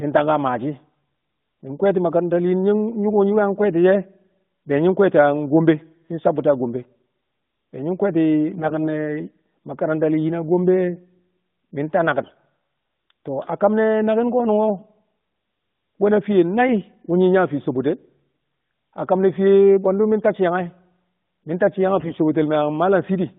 mi̱ tangka maashi̱ mị kwe̱e̱ti̱ makaranta yin ne̱ nƴu̱ku̱ nyi̱ yang kwe̱e̱ti̱ she̱ be nƴi̱ kwe̱e̱ta Gombe nyi̱ sabbu̱ta Gombe be nƴi̱ kwẹe̱ta naki̱n ne̱ makaranta le yin a Gombe. Mi̱ ta naki̱ to̱o̱ kam ne̱ naki̱n ko̱nu̱n nwe̱na fiye nai̱ wu̱ nƴi̱ yaa fii sobote a kam ne̱ fiye bwe̱ndu̱ mi̱ tacci̱ yang e̱ mi̱ tacci̱ yang fii sobotol me̱ Mallam Sidi